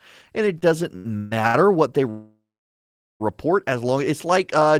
And it doesn't matter what they report as long it's like uh,